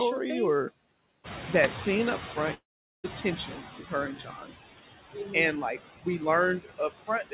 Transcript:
story or that scene up front tension with her and John? Mm-hmm. And like we learned up front that he was